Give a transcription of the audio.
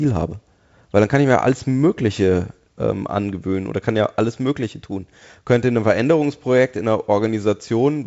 Ziel habe? Weil dann kann ich mir alles Mögliche ähm, angewöhnen oder kann ja alles Mögliche tun. Könnte in einem Veränderungsprojekt, in einer Organisation